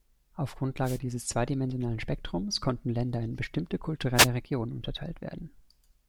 Auf Grundlage dieses zweidimensionalen Spektrums konnten Länder in bestimmte kulturelle Regionen unterteilt werden.